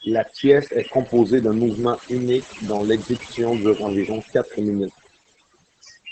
La pièce est composée d'un mouvement unique dont l'exécution dure environ quatre minutes.